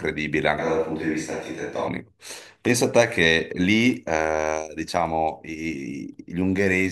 incredibile anche dal punto di vista architettonico. Pensa a te che lì, eh, diciamo, i- gli ungheresi